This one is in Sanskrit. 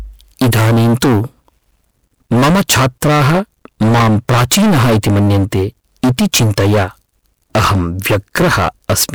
इदानीं तु, मम छात्राः मां प्राचीनः इति मन्यन्ते इति चिन्तया अहं व्यग्रः अस्मि।